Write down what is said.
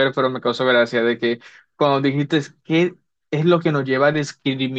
ver, pero me causó gracia, de que cuando dijiste qué es lo que nos lleva a discriminar